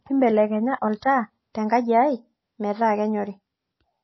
imbelekenya oltaa te nkaji ai metaa kenyori